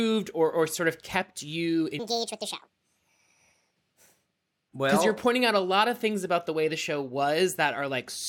or, or sort of kept you engaged with the show? Well, because you're pointing out a lot of things about the way the show was that are like